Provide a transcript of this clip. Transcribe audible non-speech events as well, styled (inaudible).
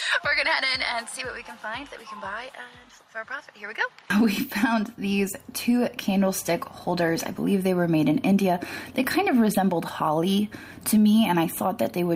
(laughs) we're gonna head in and see what we can find that we can buy and for a profit. Here we go. (laughs) We found these two candlestick holders. I believe they were made in India. They kind of resembled holly to me and I thought that they would